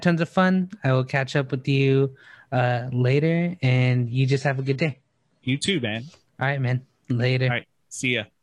tons of fun i will catch up with you uh later and you just have a good day you too man all right man later all right see ya